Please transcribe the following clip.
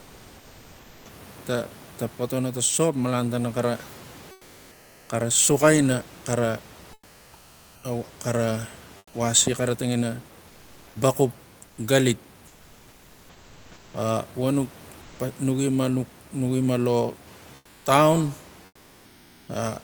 ta- ta potono tang sop malan tana xara xalapang pana ina ta- ta potono vasi xara tangina baxup galit a vonuk nuk im a nuk ima lo taun